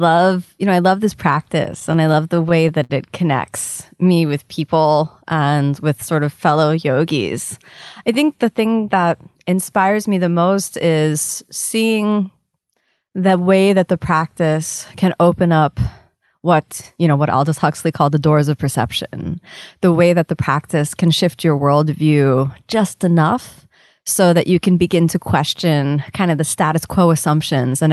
love, you know, I love this practice and I love the way that it connects me with people and with sort of fellow yogis. I think the thing that inspires me the most is seeing the way that the practice can open up what you know what aldous huxley called the doors of perception the way that the practice can shift your worldview just enough so that you can begin to question kind of the status quo assumptions and